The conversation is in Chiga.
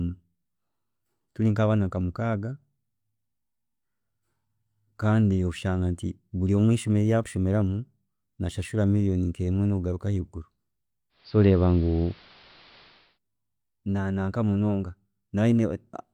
turi nkabaana mukaaga kandi oshanga nti buri omwe eishomero ryaari kushomeramu arikushashura million emwe nokugaruka aheiguru, so oreeba ngu nanaanka munonga,